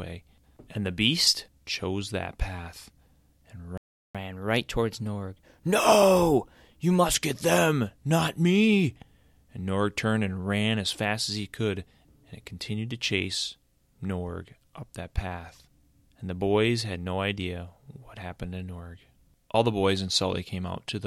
and the beast chose that path and ran right towards Norg. No! You must get them, not me! And Norg turned and ran as fast as he could, and it continued to chase Norg up that path. And the boys had no idea what happened to Norg. All the boys and Sully came out to